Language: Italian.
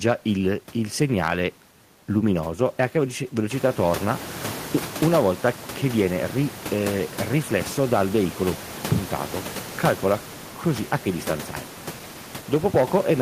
il, il segnale luminoso e a che velocità torna una volta che viene ri, eh, riflesso dal veicolo puntato, calcola così a che distanza è. Dopo poco